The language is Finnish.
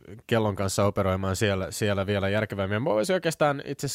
kellon kanssa operoimaan siellä, siellä vielä järkevämmin. Mä voisin oikeastaan itse asiassa